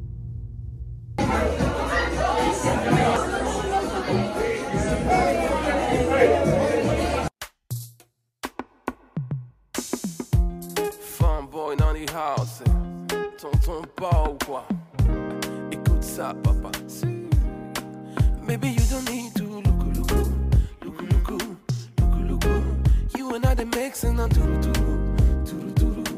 dans les house. T'entends pas ou quoi? Écoute ça, papa. Baby, you don't need to look, look, look, look, look, look, look. You and I, the mix and I'm too, too, too, too,